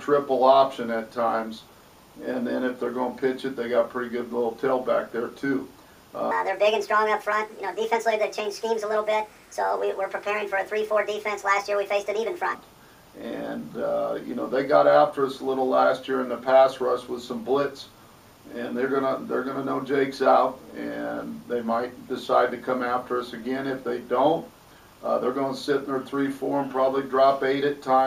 triple option at times. And then if they're going to pitch it, they got pretty good little tailback there too. Uh, they're big and strong up front. You know, defensively they've changed schemes a little bit. So we were preparing for a 3-4 defense. Last year we faced an even front. And, uh, you know, they got after us a little last year in the pass rush with some blitz. And they're going to they're gonna know Jake's out. And they might decide to come after us again. If they don't, uh, they're going to sit in their 3-4 and probably drop 8 at times